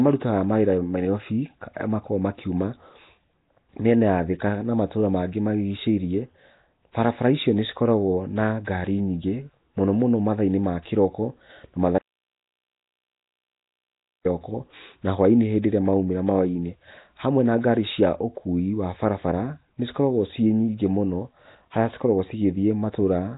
marutaga mawĩra Nairobi, kana arĩa makoragwo makiuma mĩena ya Thĩka na matũra mangĩ marigicĩirie. Barabara icio nĩ cikoragwo na ngari nyingĩ mũno mũno mathaa-inĩ ma kĩroko na mathaa-inĩ kĩroko na hwa-inĩ hĩndĩ ĩrĩa maraumĩra mawĩra-inĩ. Hamwe na ngari cia ũkui wa barabara, nĩ cikoragwo ciĩ nyingĩ mũno harĩa cikoragwo cigĩthiĩ matũra